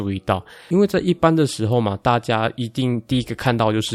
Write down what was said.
意到，因为在一般的时候嘛，大家一定第一个看到就是